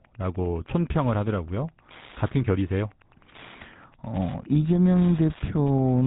촌평을 하더라고요. 같은 결이세요? 어, 이재명 대표는